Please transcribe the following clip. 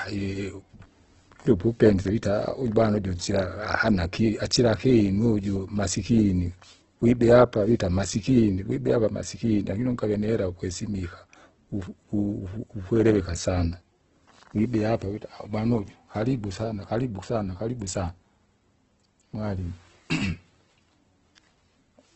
aaha! ilupu penzile vitaa! aaha uju bwana uju usila ahana kiti asila kinu uju masikini. Kwibea apa wita vita masikini wibea avamasikini lakini ungave nihera ukwesimika. Ufu- u- ufu- uhereweka sana wibea wita aubana uju karibu sana karibu sana karibu sana! mwalimu.